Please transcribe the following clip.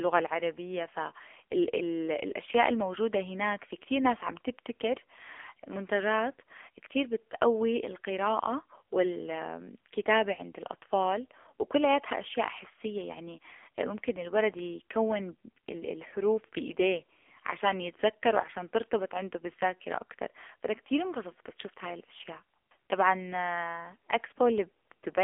باللغه العربيه فالاشياء الموجوده هناك في كتير ناس عم تبتكر منتجات كتير بتقوي القراءه والكتابة عند الأطفال وكلياتها أشياء حسية يعني ممكن الولد يكون الحروف بإيديه عشان يتذكر وعشان ترتبط عنده بالذاكرة أكتر فأنا كتير انبسطت بس شفت هاي الأشياء طبعا أكسبو اللي